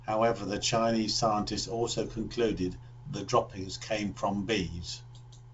However, the Chinese scientists also concluded that the droppings came from bees.